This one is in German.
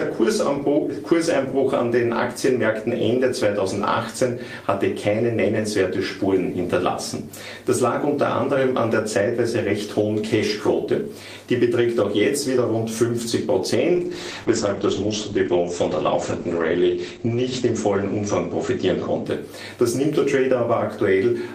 der Kurseinbruch an den Aktienmärkten Ende 2018 hatte keine nennenswerte Spuren hinterlassen. Das lag unter anderem an der zeitweise recht hohen Cashquote. Die beträgt auch jetzt wieder rund 50 Prozent, weshalb das Musterdepot von der laufenden Rallye nicht im vollen Umfang profitieren konnte. Das nimmt der Trader aber aktuell